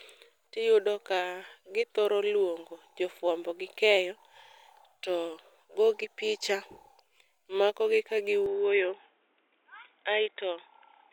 to iyudo ka githoro luongo jo fuambo gi keyo, goyo gi picha, makogi ka giwuoyo aeto